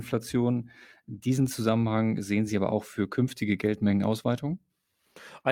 Diesen Zusammenhang sehen Sie aber auch für künftige Geldmengenausweitung? Einen